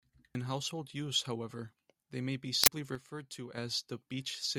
In household use, however, they may simply referred to as the beach